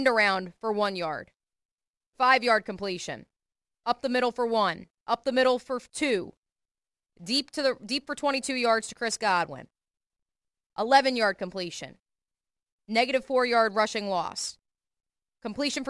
around for one yard, five yard completion, up the middle for one, up the middle for two, deep to the deep for 22 yards to Chris Godwin, 11 yard completion, negative four yard rushing loss, completion for